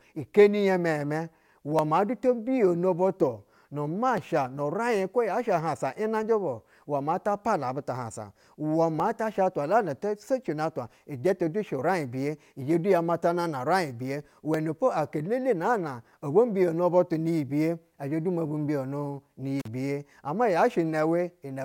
keni yɛmɛyɛmɛ, maa du to mbigono butu nu masha mu raiɧ be tahɛɧ inanjɛ butu uwɛ maa ta pana bu ohansa. Uwɛ maa ta sha atwa mana to socino atwa ijɛtɛ du shɛ raiɧ biye izhɛdu ya matanana uraiɧ biye uwɛnɛpo akalele naana obo mbiyono butu ni yibiye, zhɛ du mo bu mbiyono ni biye. Ama yashɛ inɛ wɛ, inɛ